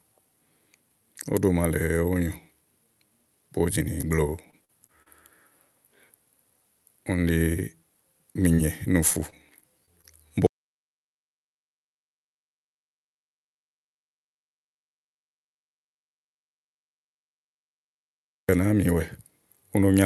óɖò màa lèe ówo nyo podìnì gblòò úni ɖi mìnyè nì ùfù nàáa mìwɛ, u no nyaà